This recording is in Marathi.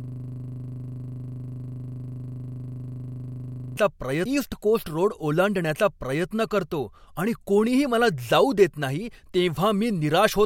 प्रयत्न करतो आणि कोणीही मला जाऊ देत नाही तेव्हा मी निराश